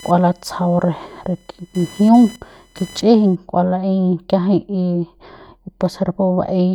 kua latsjau re ki mjiung kich'ijiñ kua laei kiajai y pues rapu baei